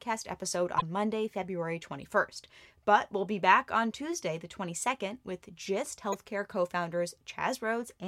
episode on Monday, February 21st, but we'll be back on Tuesday, the 22nd, with GIST Healthcare co founders Chas Roades